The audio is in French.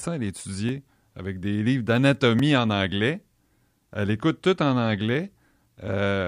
elle étudie avec des livres d'anatomie en anglais. Elle écoute tout en anglais. Euh,